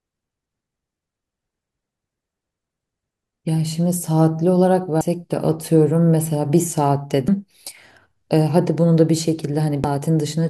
Yani şimdi saatli olarak versek de atıyorum mesela bir saat dedim. E, hadi bunu da bir şekilde hani saatin dışına